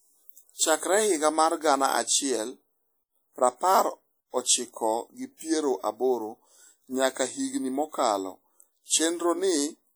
Chakre higa mar gana achiel prapar ochiko gi piero aboro nyaka higni mokalo, chenro ni